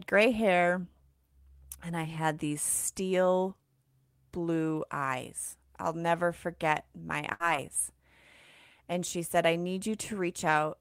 gray hair and I had these steel blue eyes. I'll never forget my eyes. And she said, I need you to reach out